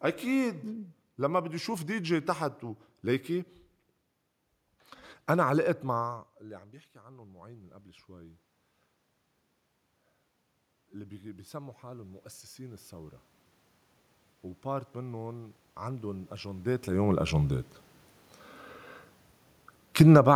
اكيد لما بدي اشوف دي جي تحت ليكي انا علقت مع اللي عم بيحكي عنه المعين من قبل شوي اللي بيسموا حالهم مؤسسين الثوره وبارت منهم عندهم اجندات ليوم الاجندات كنا